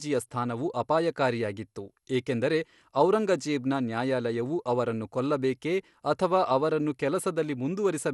ಸ್ಥಾನವು ಅಪಾಯಕಾರಿಯಾಗಿತ್ತು, ಏಕೆಂದರೆ ಔರಂಗಜೇಬ್ನ ನ್ಯಾಯಾಲಯವು ಅವರನ್ನು ಕೊಲ್ಲಬೇಕೆ ಅಥವಾ ಅವರನ್ನು ಕೆಲಸದಲ್ಲಿ ಮುಂದುವರಿಸಬೇಕೆ